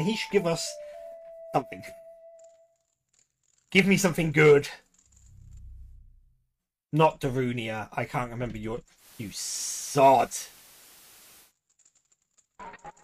he should give us something. Give me something good. Not Darunia. I can't remember your... You sod.